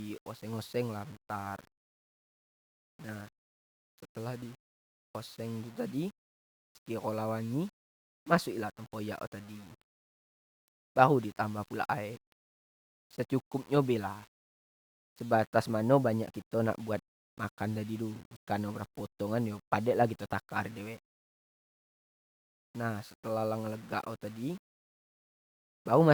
oseng-oseng lah bentar, nah, setelah dimoseng tu tadi setelah wangi masuk i lah tempoyak tu tadi, baru di tambah pulak ek, secukup nyo lah, sebatas mano banyak kito nak makan tadi tu ikan, mano kek mano ptotongan nyo padek lah kito nakar nyo dewek, nah setelah lah melegak nyo tadi baru